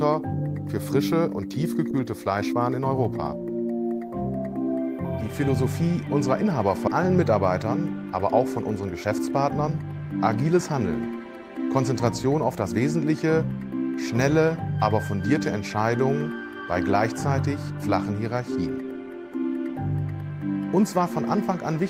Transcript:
für frische und tiefgekühlte Fleischwaren in Europa. Die Philosophie unserer Inhaber allen Mitarbeitern, aber auch von unseren Geschäftspartnern, agiles Handeln, Konzentration auf das Wesentliche, schnelle, aber fundierte Entscheidungen bei gleichzeitig flachen Hierarchien. Uns war von Anfang an